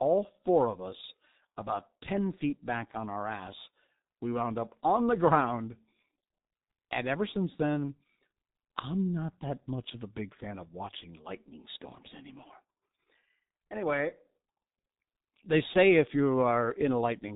all four of us about 10 feet back on our ass. We wound up on the ground. And ever since then, I'm not that much of a big fan of watching lightning storms anymore. Anyway, they say if you are in a lightning